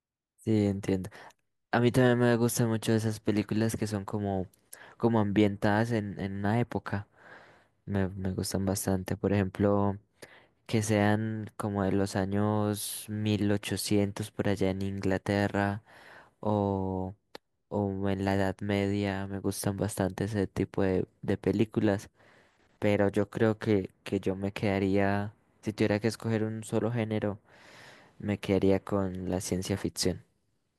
Sí, entiendo. A mí también me gustan mucho esas películas que son como, como ambientadas en, en una época. Me, me gustan bastante. Por ejemplo, que sean como de los años 1800 por allá en Inglaterra o, o en la Edad Media. Me gustan bastante ese tipo de, de películas. Pero yo creo que, que yo me quedaría, si tuviera que escoger un solo género, me quedaría con la ciencia ficción.